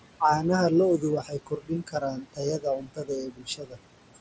Caanaha lo'du waxay kordhin karaan tayada cuntada ee bulshada.